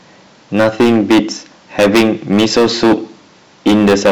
nothing beats having Miso Soup in the